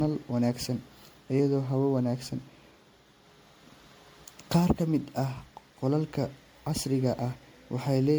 nal wanaagsan iyo hawo wanaagsan. Qaar ka mid ah qolalka casriga ah waxay